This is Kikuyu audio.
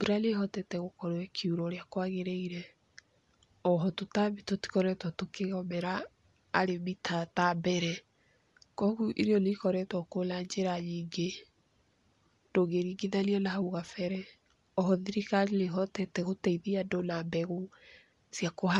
mbura nĩhotete gũkorwo ĩkĩura ũrĩa kwagĩrĩire oho tũtambi tũtikoretwo tũkĩgũmĩra arĩmi ta mbere koguo irio nĩikoretwo kuo na njĩra nyingĩ ndũngĩringithania na hau kabere. Oho thirikari nĩhotete gũteithia andũ na mbegũ cia